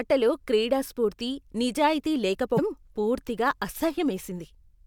ఆటలో క్రీడా స్ఫూర్తి, నిజాయితీ లేకపోవడం పూర్తిగా అసహ్యమేసింది.